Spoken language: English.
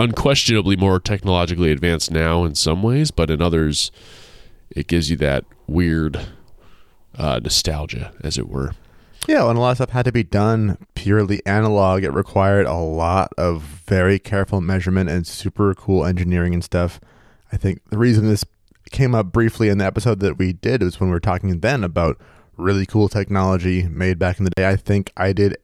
unquestionably more technologically advanced now in some ways, but in others, it gives you that weird uh, nostalgia, as it were. Yeah, and a lot of stuff had to be done purely analog. It required a lot of very careful measurement and super cool engineering and stuff. I think the reason this came up briefly in the episode that we did was when we were talking then about really cool technology made back in the day. I think I did